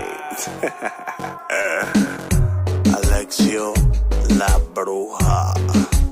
Alexio, la bruja.